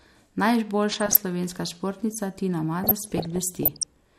Najboljša slovenska športnica Tina Maze spet blesti.